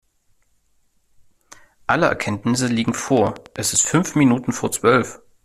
Alle Erkenntnisse liegen vor – es ist fünf Minuten vor zwölf!